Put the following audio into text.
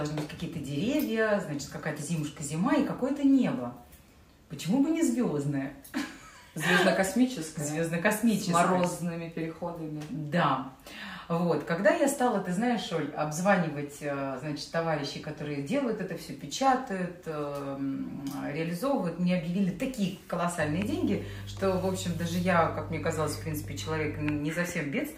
должны быть какие-то деревья, значит, какая-то зимушка, зима и какое-то небо. Почему бы не звездное? Звездно-космическое. Звездно-космическое. С морозными переходами. Да. Вот. Когда я стала, ты знаешь, Оль, обзванивать, э, значит, товарищей, которые делают это все, печатают, эм, реализовывают, мне объявили такие колоссальные деньги, что, в общем, даже я, как мне казалось, в принципе, человек не совсем